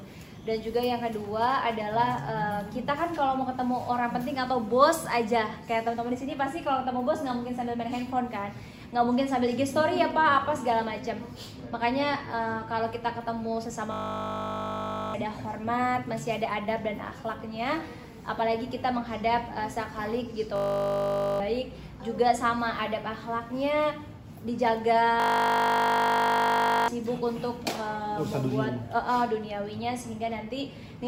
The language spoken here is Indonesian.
dan juga yang kedua adalah uh, kita kan kalau mau ketemu orang penting atau bos aja kayak teman-teman di sini pasti kalau ketemu bos nggak mungkin sambil main handphone kan nggak mungkin sambil IG story ya pak apa segala macam makanya uh, kalau kita ketemu sesama ada hormat masih ada adab dan akhlaknya apalagi kita menghadap uh, eh, sakhalik gitu baik juga sama adab akhlaknya dijaga sibuk untuk uh, membuat uh, uh, duniawinya sehingga nanti